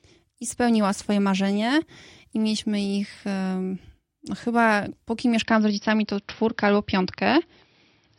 i spełniła swoje marzenie. I mieliśmy ich, no chyba póki mieszkałam z rodzicami, to czwórkę albo piątkę.